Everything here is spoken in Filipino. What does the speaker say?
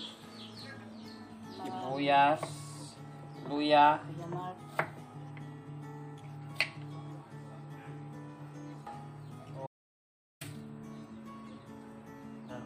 sibuyas, luya, o,